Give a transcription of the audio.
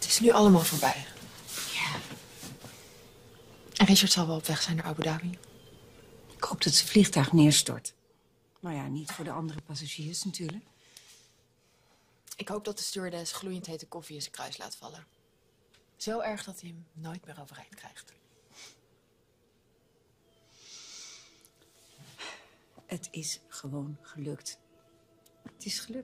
Het is nu allemaal voorbij. Ja. En Richard zal wel op weg zijn naar Abu Dhabi. Ik hoop dat zijn vliegtuig neerstort. Maar ja, niet voor de andere passagiers natuurlijk. Ik hoop dat de stewardess gloeiend hete koffie in zijn kruis laat vallen. Zo erg dat hij hem nooit meer overeind krijgt. Het is gewoon gelukt. Het is gelukt.